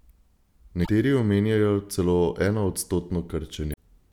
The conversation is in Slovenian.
Nekateri omenjajo celo enoodstotno krčenje.